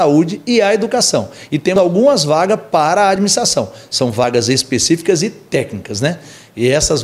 saúde e à educação. E temos algumas vagas para a administração. São vagas específicas e técnicas, né? E essas